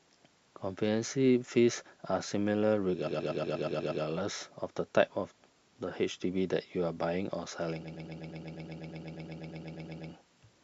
conveyance fees are similar regardless of the type of the H D B that you are buying or selling